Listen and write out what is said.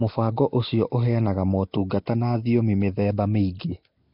Mũbango ũcio ũheanaga motungata na thiomi mĩthemba mĩingĩ.